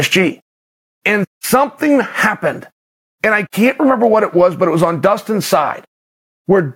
MSG and something happened. And I can't remember what it was, but it was on Dustin's side where